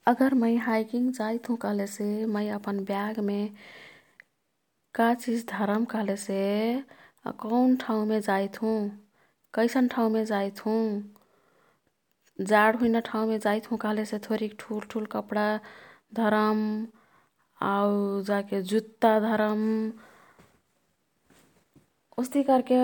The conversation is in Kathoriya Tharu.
अगर मै हाईकिंग जाईत् हुँ कह्लेसे मै अपन ब्यागमे का चिज धरम कह्लेसे कौन ठाउँमे जाईत् हुँ? कैसन ठाउँमे जाईत् हुँ? जाड हुइना ठाउँमे जाईत् हुँ कह्लेसे थोरिक ठुल ठुल कपडा धरम। आउ जाके जुत्ता धरम उस्तिही कर्के